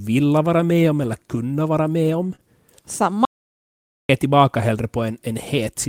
vilja vara med om eller kunna vara med om. Samma, jag tillbaka hellre på en, en het